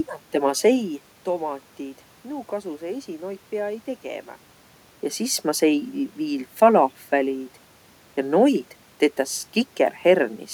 Viimäte ma sei tomatiid. Nuuq kasusõq esiq, noid piä eiq tegemä. Ja sis ma sei viil falafeliid. Ja noid tetäs kikerhernist.